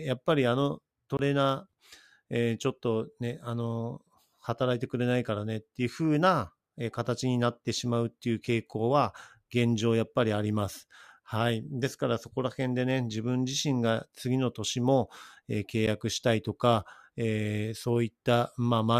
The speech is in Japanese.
ー、やっぱりあのトレーナー、えー、ちょっとね、あの、働いてくれないからねっていう風な、え形になってしまうっていう傾向は現状やっぱりあります。はい。ですからそこら辺でね、自分自身が次の年も、えー、契約したいとか、えー、そういった、まあ、マ